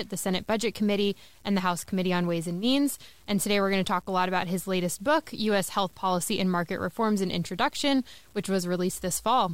the Senate Budget Committee, and the House Committee on Ways and Means. And today we're going to talk a lot about his latest book, U.S. Health Policy and Market Reforms An Introduction, which was released this fall.